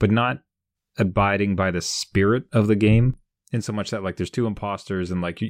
but not abiding by the spirit of the game in so much that like there's two imposters and like you,